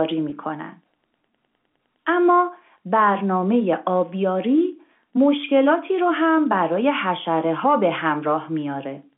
می کنن. اما برنامه آبیاری مشکلاتی رو هم برای حشره ها به همراه میاره.